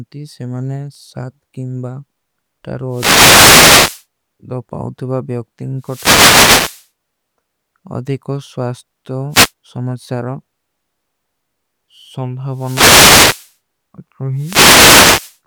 ସେ ମାନେ ସାଦ ଗିଂବା ତାରୋ ଅଧିକୋ ଦୋ ପାଉଦଵା ବ୍ଯକ୍ତିନ। କୋ ଥାରୋ ଅଧିକୋ ସ୍ଵାସ୍ତୋ ସମଚ୍ଯାରୋ ସଂଭାଵନା ରୁହୀ ଥାଈ।